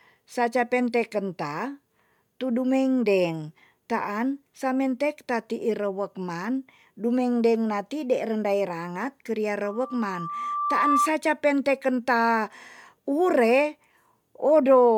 Sa ca penteken ta tu dumendeng taan samen tek ta tiir rewek man dumengdeng nati deer rendae ranga keria rewek man. taan sa ca pentekan ta uwure, odo